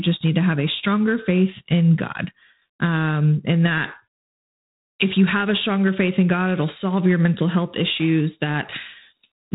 just need to have a stronger faith in God. Um, and that if you have a stronger faith in God, it'll solve your mental health issues. That